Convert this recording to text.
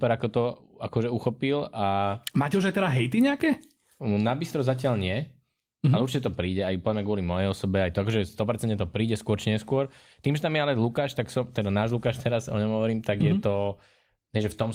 ako to akože uchopil. A... Máte už aj teda hejty nejaké? Mm, na bistro zatiaľ nie, Mm-hmm. Ale určite to príde, aj poďme kvôli mojej osobe, aj to, že akože 100% to príde skôr či neskôr. Tým, že tam je ale Lukáš, tak som, teda náš Lukáš teraz, o ňom hovorím, tak mm-hmm. je mhm. to, nie, že v tom